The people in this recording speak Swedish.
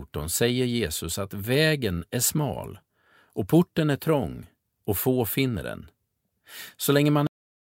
14 säger Jesus att vägen är smal och porten är trång och få finner den. Så länge man, man